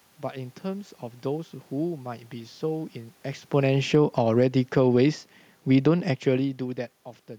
but in terms of those who might be so in exponential or radical ways we don't actually do that often